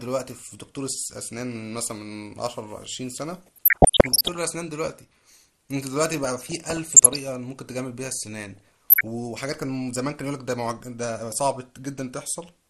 دلوقتي في دكتور الاسنان مثلا من 10 20 سنه دكتور الاسنان دلوقتي انت دلوقتي بقى في الف طريقه ممكن تجمل بيها السنان وحاجات كان زمان كان يقولك ده معج... ده صعب جدا تحصل